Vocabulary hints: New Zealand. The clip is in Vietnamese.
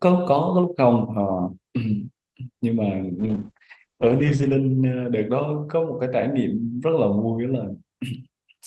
có có, có lúc không ờ, ừ. nhưng mà ừ, ở New Zealand ờ, đợt đó có một cái trải nghiệm rất là vui đó là